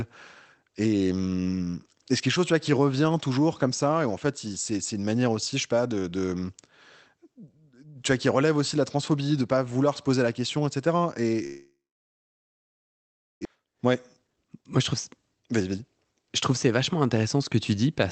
Et, hum, et c'est quelque chose, tu vois, qui revient toujours comme ça, et en fait, c'est une manière aussi, je sais pas, de tu vois, qui relève aussi de la transphobie, de pas vouloir se poser la question, etc. Et, ouais. Moi, je trouve. Vas-y, vas-y. Je trouve c'est vachement intéressant ce que tu dis parce